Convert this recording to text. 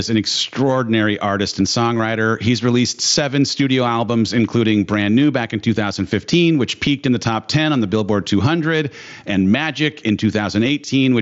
an extraordinary artist and songwriter. He's released seven studio albums, including Brand New back in 2015, which peaked in the top 10 on the Billboard 200 and Magic in 2018,